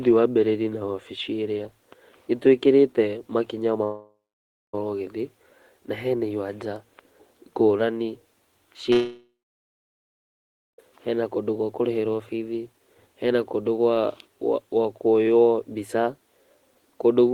waambĩrĩrie na wabici ĩrĩa, nĩ twĩkĩrĩte makinya ma ũgĩkorũo ũgithiĩ na hena iwanja gũrani cia Hena kũndũ gwa kũrĩhĩrwo bithi, hena kũndũ gwa kuoywo mbica, kũndũ